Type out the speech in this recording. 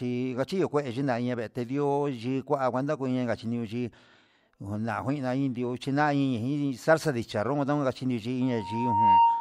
chi kuii nana xhi ihó yuu tangua yee nama chi ihó ndaguan ndakuña inka chí niuyii ona indió china i in salsa de chicharro kuña ndichiu